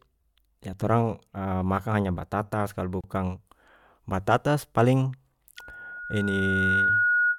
ya torang makang hanya batatas kalu bukang batatas paling ini